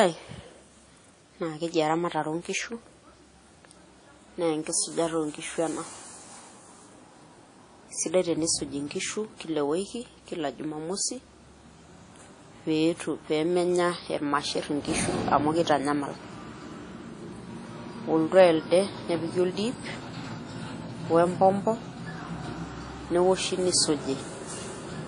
na keji eramatare onkishu, nenkisujata onkishu ena. Sidai tenisuji nkishu kila ewiki, kila jumamosi, peetum pemenya irmasher inkishu amu kitanyamal. Oltoo elde, nepiki oldiip, wempompo, newoshi nisuji,